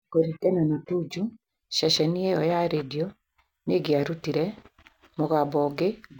Kũringana na Tuju , ceceni iyo ya redio nĩ ĩngĩarutire mũgambo ũngĩ